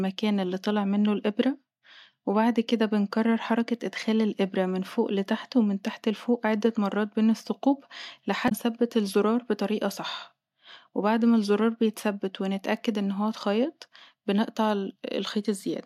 المكان اللي طلع منه الابره وبعد كدا بنكرر حركه ادخال الابره من فوق لتحت ومن تحت لفوق عدة مرات بين الثقوب لحد نثبت الزار بطزيقه صح وبعد ما نثبت الزار ونتأكد ان هو اتخيط بنقطع الخيط الزياده